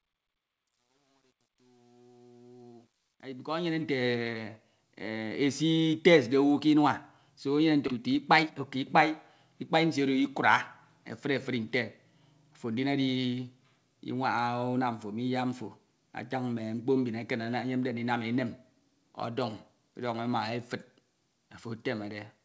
tutu ọnwonore tutu u, enyene nte nte esi test owo ke mua, seo ọnwọñọre- tutu ikpai nsie ikura efuri efuri nte ofo, ndin ediawaña unem to me iyak mfo esin, atañ mme mkpo mbineken anam enem ọdọñ ofo etemed